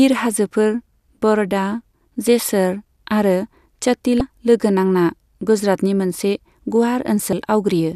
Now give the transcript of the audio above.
गिर हाजोफोर, बरदा, जेसर आरो चटिला लोगो नांना गुजरातनि मोनसे गुवार ओनसोल आवग्रियो।